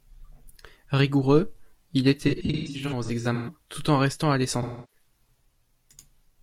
Rigoureux, il était exigeant aux examens, tout en en restant à l’essentiel.